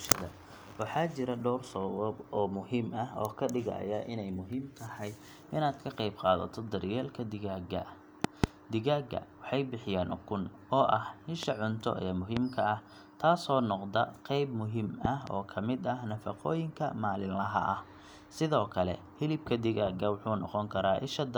bulshada. Waxaa jira dhowr sababood oo muhiim ah oo ka dhigaya inay muhiim tahay inaad ka qayb qaadato daryeelka digaagga: Digaagga waxay bixiyaan ukun, oo ah isha cunto ee muhiimka ah, taasoo noqda qeyb muhiim ah oo ka mid ah nafaqooyinka maalinlaha ah. Sidoo kale, hilibka digaagga wuxuu noqon karaa isha